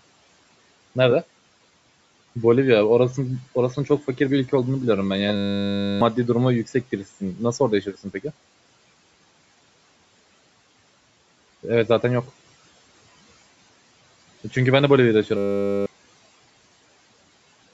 Nerede? Bolivya. Orasının, orasının çok fakir bir ülke olduğunu biliyorum ben. Yani maddi durumu yüksek birisin. Nasıl orada yaşıyorsun peki? Evet zaten yok. Çünkü ben de Bolivya'da yaşıyorum.